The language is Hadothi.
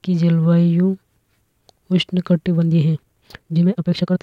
जलवायु उष्णकटिबन्धीय हे जिमे अपेक्षाकृत